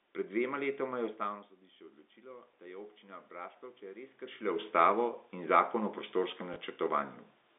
Pred dvema letoma je ustavno sodišče odločilo, da je občina Braslovče res kršila ustavo in zakon o prostorskem načrtovanju.